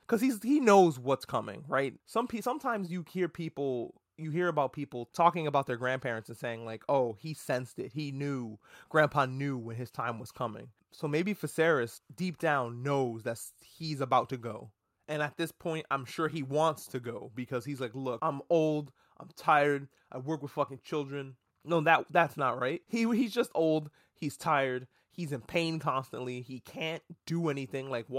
because he's he knows what's coming, right? Some pe- sometimes you hear people you hear about people talking about their grandparents and saying like, oh, he sensed it. He knew. Grandpa knew when his time was coming. So maybe Viserys deep down knows that he's about to go. And at this point, I'm sure he wants to go because he's like, look, I'm old. I'm tired. I work with fucking children. No, that that's not right. He he's just old. He's tired. He's in pain constantly. He can't do anything. Like